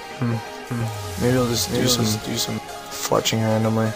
Hmm. Maybe I'll just do some fletching randomly.